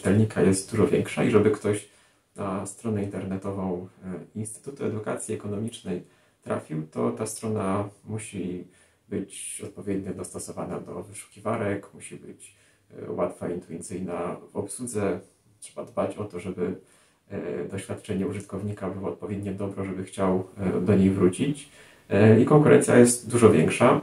czytelnika jest dużo większa i żeby ktoś na stronę internetową e, Instytutu Edukacji Ekonomicznej trafił, to ta strona musi być odpowiednio dostosowana do wyszukiwarek, musi być e, łatwa, intuicyjna w obsłudze. Trzeba dbać o to, żeby E, doświadczenie użytkownika było odpowiednio dobro, żeby chciał e, do niej wrócić e, i konkurencja jest dużo większa.